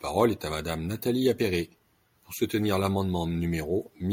parole est à Madame Nathalie Appéré, pour soutenir l’amendement numéro